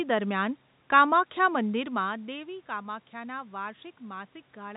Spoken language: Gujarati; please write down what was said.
દરમિયાન કામાખ્યા મંદિરમાં દેવી કામાખ્યાના વાર્ષિક માસિક